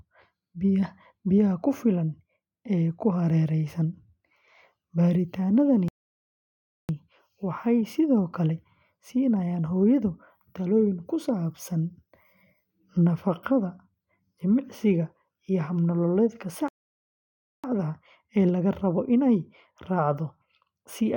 biyaha ku filan ee ku hareeraysan. Baaritaannadani waxay sidoo kale siinayaan hooyada talooyin ku saabsan nafaqada, jimicsiga, iyo hab nololeedka saxda ah ee laga rabo inay raacdo si